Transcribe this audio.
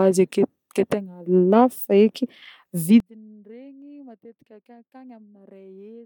azy ake de tegna lafo feky. Vidiny regny matetiky akagnikagny amina ray hetsy,